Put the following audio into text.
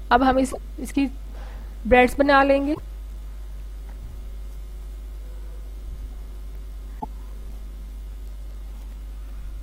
अब हम इसे इसकी ब्रेड्स बना लेंगे